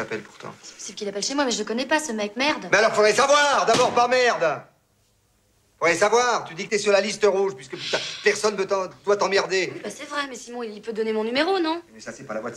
appelle pourtant. C'est possible qu'il appelle chez moi, mais je le connais pas, ce mec, merde. Mais alors, faudrait savoir, d'abord, pas merde. Faudrait savoir, tu dis que t'es sur la liste rouge, puisque putain, personne ne doit t'emmerder. bah, c'est vrai, mais Simon, il peut donner mon numéro, non Mais ça, c'est pas la voix de